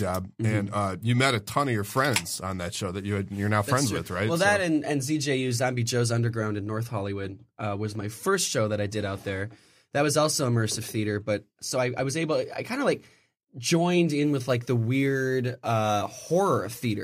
job, mm-hmm. and uh, you met a ton of your friends on that show that you had, you're now That's friends true. with, right? Well, so. that and, and ZJU Zombie Joe's Underground in North Hollywood uh, was my first show that I did out there. That was also immersive theater, but so I, I was able, I kind of like joined in with like the weird uh, horror theater.